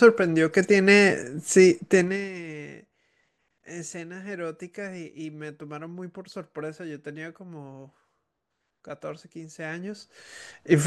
sorprendió que tiene, sí, tiene escenas eróticas y, y me tomaron muy por sorpresa. Yo tenía como 14, 15 años y fue